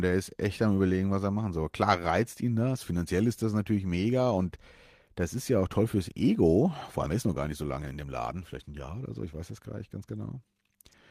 er ist echt am überlegen, was er machen soll. Klar reizt ihn das, finanziell ist das natürlich mega und das ist ja auch toll fürs Ego. Vor allem ist noch gar nicht so lange in dem Laden, vielleicht ein Jahr oder so, ich weiß das gar nicht ganz genau.